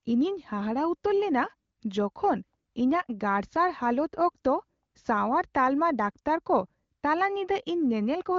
ᱤᱧᱤᱧ ᱦᱟᱦᱟᱲᱟᱜ ᱩᱛᱟᱹᱨ ᱞᱮᱱᱟ ᱡᱚᱠᱷᱚᱱ ᱤᱧᱟᱹᱜ ᱜᱟᱨᱥᱟᱲ ᱦᱟᱞᱚᱛ ᱚᱠᱛᱚ ᱥᱟᱣᱟᱨ ᱛᱟᱞᱢᱟ ᱰᱟᱠᱛᱟᱨ ᱠᱚ ᱛᱟᱞᱟ ᱧᱤᱫᱟᱹ ᱤᱧ ᱧᱮᱧᱮᱞ ᱠᱚ